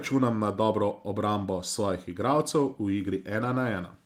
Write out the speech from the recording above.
računam na dobro obrambo svojih igralcev v igri ena na ena.